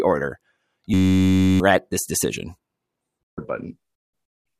order. You regret this decision. Button.